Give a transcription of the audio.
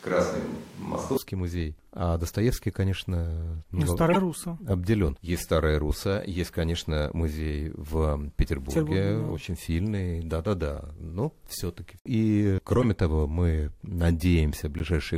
прекрасный Московский музей. А Достоевский, конечно... Ну, Старая Руса. Обделен. Есть Старая Руса, есть, конечно, музей в Петербурге, Петербурге да. очень сильный, да-да-да, но все-таки. И, кроме того, мы надеемся в ближайшие